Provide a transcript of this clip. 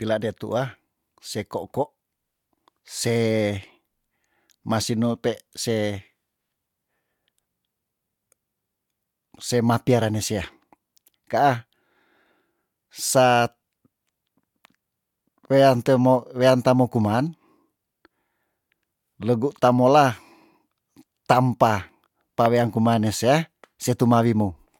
Pila de tuah se ko'ko' se masino pe se se mapiara ne sea kaa sat wean te mo wean ta mo kuman legu tamola taampa pa wean kuman ne sea se tu mawimo